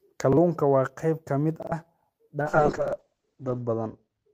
Kalluunku waa qayb ka mid ah dhaqanka dad badan.